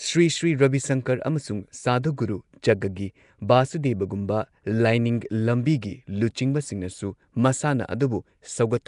ꯁ꯭ꯔꯤ ꯁ꯭ꯔꯤ ꯔꯕꯤ ꯁꯪꯀꯔ, ꯑꯃꯁꯨꯡ ꯁꯥꯙꯨꯒꯨꯔꯨ ꯖꯒꯒꯤ ꯕꯥꯁꯨꯗꯦꯕꯒꯨꯝꯕ ꯂꯥꯏꯅꯤꯡ ꯂꯝꯕꯤꯒꯤ ꯂꯨꯆꯤꯡꯕꯁꯤꯡꯅꯁꯨ ꯃꯁꯥꯟꯅ ꯑꯗꯨꯕꯨ ꯁꯧꯒꯠꯇꯨꯅ